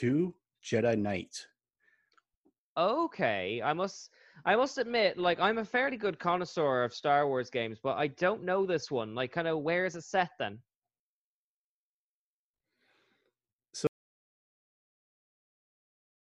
2 Jedi Knight okay. I must I must admit, like I'm a fairly good connoisseur of Star Wars games, but I don't know this one. Like, kind of where is it set then? So